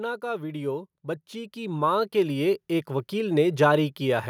का वीडियो बच्ची की मां के लिए एक वकील ने जारी किया